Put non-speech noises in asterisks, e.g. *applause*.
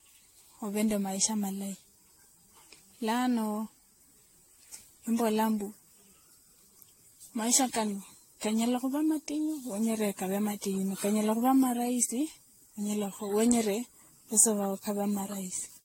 Obe nde maisha malayi. Lano imbola mbu maisha kano kanyala khuba matinyu wenyere kabe matinyu, *noise* ne kanyala khuba maraisi enyalakhu wenyere kabe *unintelligible* amaraisi.